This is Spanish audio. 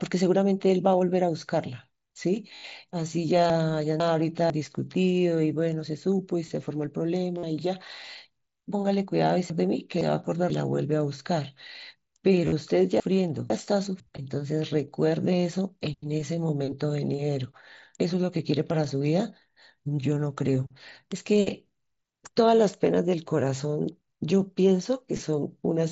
porque seguramente él va a volver a buscarla, ¿sí? Así ya ahorita hayan discutido y bueno, se supo y se formó el problema y ya. Póngale cuidado y se la vuelve a buscar. Pero usted ya está sufriendo, entonces recuerde eso en ese momento venidero. ¿Eso es lo que quiere para su vida? Yo no creo. Es que Todas las penas del corazón, yo pienso que son unas